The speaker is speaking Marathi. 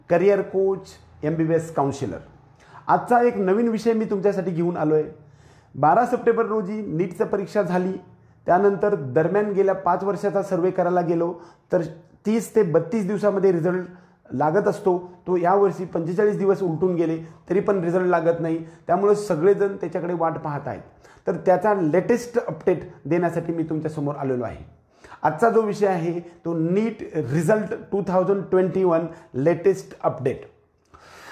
career coach M B B S counsellor आजचा एक नवीन विषय मी तुमच्यासाठी घेऊन आलो आहे बारा सप्टेंबर रोजी नीटचं परीक्षा झाली त्यानंतर दरम्यान गेल्या पाच वर्षाचा सर्वे करायला गेलो तर तीस ते बत्तीस दिवसामध्ये रिझल्ट लागत असतो तो यावर्षी पंचेचाळीस दिवस उलटून गेले तरी पण रिझल्ट लागत नाही त्यामुळे सगळेजण त्याच्याकडे वाट पाहत आहेत तर त्याचा लेटेस्ट अपडेट देण्यासाठी मी तुमच्यासमोर आलेलो आहे आजचा जो विषय आहे तो NEET result two thousand twenty one latest update